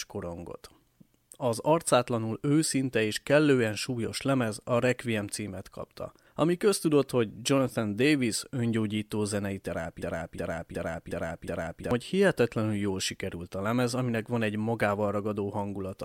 korongot. Az arcátlanul őszinte és kellően súlyos lemez a Requiem címet kapta, ami köztudott, hogy Jonathan Davis öngyógyító zenei terápiája. hogy hihetetlenül jól sikerült a lemez, aminek van egy magával ragadó hangulata.